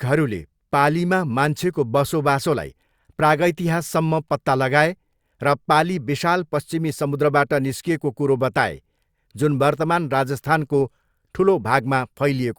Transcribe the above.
पालीमा मान्छेको बसोबासोलाई प्रागितिहाससम्म पत्ता लगाए र पाली विशाल पश्चिमी समुद्रबाट निस्किएको कुरो बताए, जुन वर्तमान राजस्थानको ठुलो भागमा फैलिएको